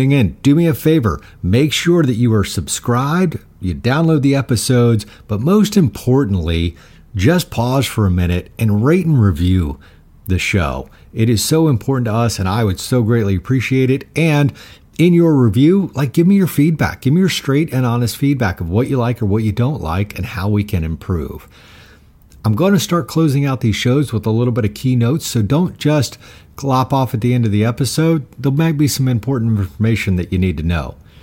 in. Do me a favor, make sure that you are subscribed, you download the episodes, but most importantly, just pause for a minute and rate and review the show. It is so important to us, and I would so greatly appreciate it. And in your review, like give me your feedback. Give me your straight and honest feedback of what you like or what you don't like and how we can improve. I'm going to start closing out these shows with a little bit of keynotes, so don't just glop off at the end of the episode. There might be some important information that you need to know.